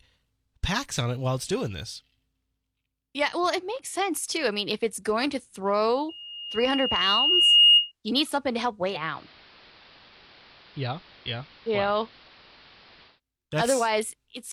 packs on it while it's doing this. Yeah, well, it makes sense too. I mean, if it's going to throw 300 pounds, you need something to help weigh it down. Yeah, yeah. You wow. know, that's... Otherwise, it's